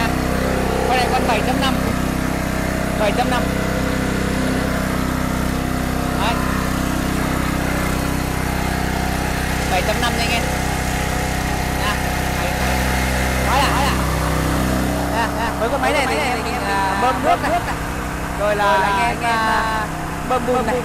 7.5 nha anh em nói là, đã với con máy này thì anh em mình à, bơm nước này rồi là anh em à, bơm bùn này